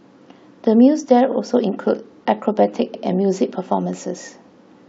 the meals there also include acrobatic and music performances